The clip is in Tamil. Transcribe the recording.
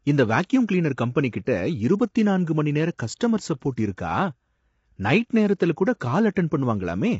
இந்த வாக்யூம் க்ளினர் கம்பெனிகிட்ட இருபத்து நான்கு மணி நேர கஸ்டமர் சப்போர்ட் இருக்கா, நைட் நேரத்துல கூட கால் அட்டென்ட் பண்ணுவாங்களாமே